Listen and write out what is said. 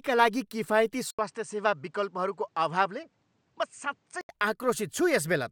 लागि किफायती स्वास्थ्य सेवा विकल्पहरूको अभावले म साँच्चै आक्रोसित छु यसबेला त।